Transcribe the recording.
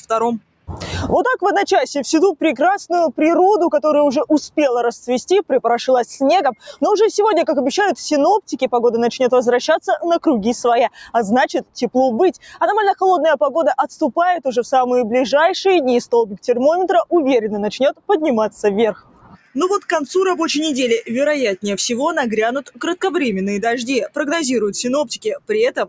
году. Вот так в одночасье всю прекрасную природу, которая уже успела расцвести, припорошилась снегом. Но уже сегодня, как обещают синоптики, погода начнет возвращаться на круги своя, а значит тепло быть. Аномально холодная погода отступает уже в самые ближайшие дни. Столбик термометра уверенно начнет подниматься вверх. Но ну вот к концу рабочей недели, вероятнее всего, нагрянут кратковременные дожди, прогнозируют синоптики. При этом